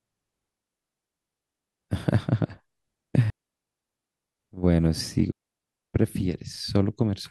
Bueno, sigo prefieres? ¿Solo comer